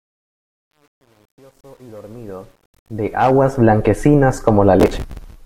un río silencioso y dormido, de aguas blanquecinas como la leche